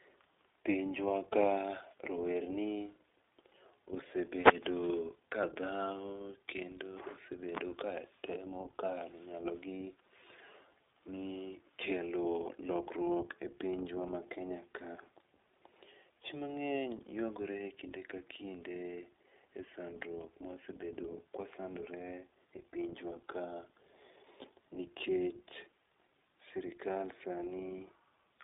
Pinjwa ka rowerni osebedo kadhau kendo osebedo katemo kal nyalogi ni kelo lokruok e pinjwa maKenya ka. Jii mang'eny yuagore kinde ka kinde e sandurok mwasebedo kwasandore e pinjwa ka, nikech serikal sani